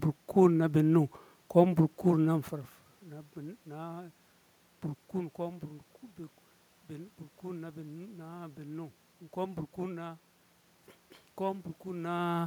binnun, ko̱o̱m burkun na nfarfa na- bin- na burkun, ko̱o̱m- bin- burkun na bin- na binnung ko̱o̱m burkun na-